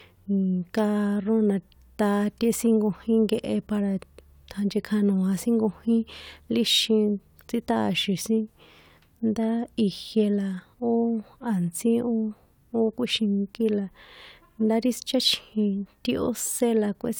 nnn carro na, ṭaté sin nkojín nkehe para ṭjanchekjano̱a sin líxin tsíṭàaxi̱n sin, ndá ijie la ó a̱ntsí ó, ó kuíxinkí la ndá ri sin cháchjin na ti ósé la